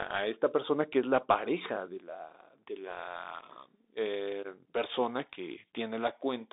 a, esta persona que es la pareja de la, de la eh, persona que tiene la cuenta,